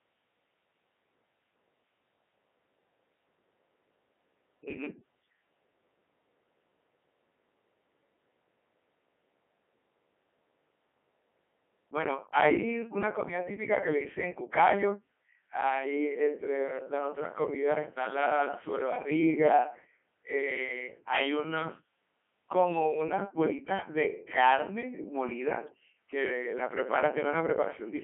Bueno, hay una comida típica que le dicen cucayo. Ahí entre las otras comidas está la sobrebarriga. eh, hay unos como unas bolitas de carne molida que la preparan, tiene una preparación